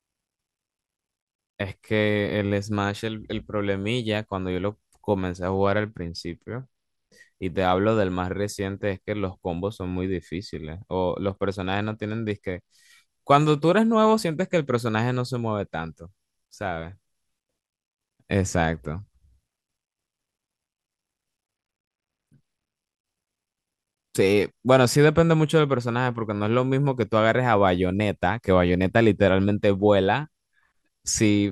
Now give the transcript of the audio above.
Es que el Smash, el, el problemilla, cuando yo lo comencé a jugar al principio, y te hablo del más reciente, es que los combos son muy difíciles, o los personajes no tienen disque. Cuando tú eres nuevo, sientes que el personaje no se mueve tanto, ¿sabes? Exacto. Sí, bueno, sí depende mucho del personaje, porque no es lo mismo que tú agarres a Bayonetta, que Bayonetta literalmente vuela. Sí,